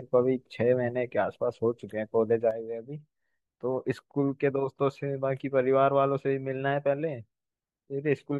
को अभी छह महीने के आसपास हो चुके हैं कॉलेज आए हुए अभी तो स्कूल के दोस्तों से बाकी परिवार वालों से भी मिलना है पहले फिर स्कूल